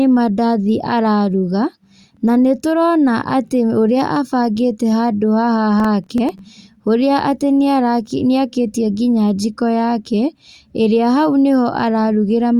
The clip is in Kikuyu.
nĩ mandathi araruga, na nĩtũrona atĩ ũrĩa abangĩte handũ haha hake, ũrĩa atĩ nĩaraki nĩakĩtie nginya njiko yake, ĩrĩa hau nĩho ararugĩra